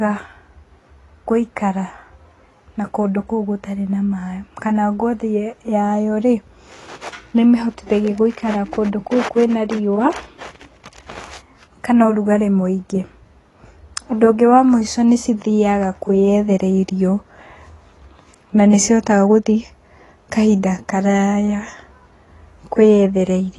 gũikara na kũndũ kũu gũtarĩ na maaĩ, kana ngothi yayo rĩ nĩ mĩhotithagia gũikara kũndũ kũu gũtarĩ na riũa, kana ũrugarĩ mũingĩ. Ũndũ ũngĩ wa mũico nĩ cithiaga kwĩyethera irio na nĩ cihotaga gũthii kahinda karaya kwĩyethera